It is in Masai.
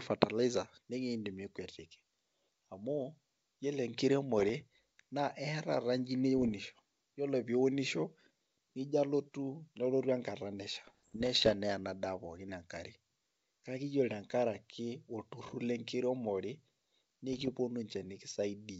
fataliser nindim nikwetiki amu yiolo enkiremore naa eyaa taata njii niunisho nijo alotu nelotu enkata nesha neya ena daa pookin enkare kake yiolo olturur lenkiremore naa ekiponu ninche nikisaidia